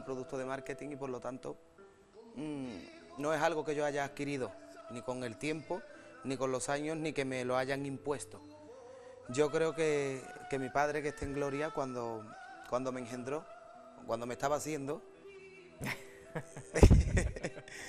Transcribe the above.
producto de marketing y por lo tanto mm, no es algo que yo haya adquirido, ni con el tiempo, ni con los años, ni que me lo hayan impuesto. Yo creo que, mi padre, que está en gloria, cuando, cuando me engendró, cuando me estaba haciendo,